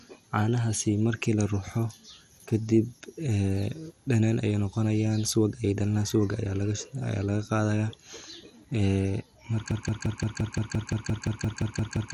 kadib subag ayaa dalanaaya